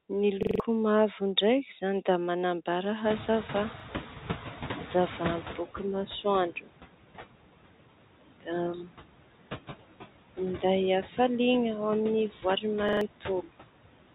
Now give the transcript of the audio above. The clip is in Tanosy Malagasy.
Ny loko mavo ndraiky izañy d manambara hazava boaka amy masoandro da minday hafalia ho any voary tontolo.